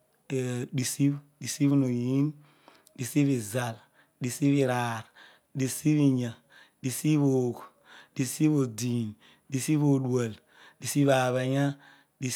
disbh, disibhhoyin, disibhhizal, disibhuraar, disibhuiya, disibhuagh, disibhnodin, disibhhodual, disibhnablnya,